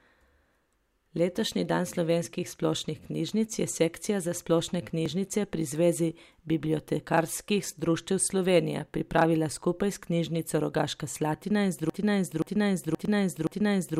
Letošnji dan slovenskih splošnih knjižnic je Sekcija za splošne knjižnice pri Zvezi bibliotekarskih društev Slovenije pripravila skupaj s Knjižnico Rogaška Slatina in Združenjem